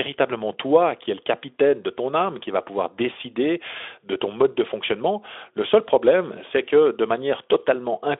véritablement toi qui es le capitaine de ton âme, qui va pouvoir décider de ton mode de fonctionnement. Le seul problème, c'est que de manière totalement